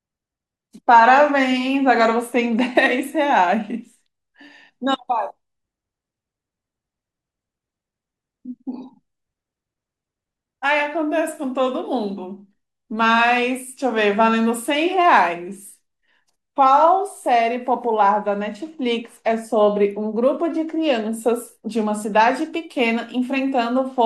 Parabéns, agora você tem 10 reais. Não, aí acontece com todo mundo. Mas, deixa eu ver, valendo 100 reais. Qual série popular da Netflix é sobre um grupo de crianças de uma cidade pequena enfrentando